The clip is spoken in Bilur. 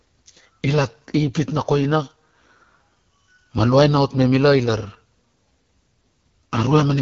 i lak i pit na koina maluai na ot me mila ilar arua maning